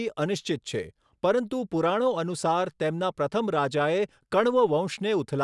અનિશ્ચિત છે, પરંતુ પુરાણો અનુસાર, તેમના પ્રથમ રાજાએ કણ્વ વંશને ઉથલાવી